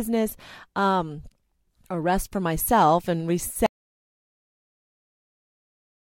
business, um, or rest for myself and reset do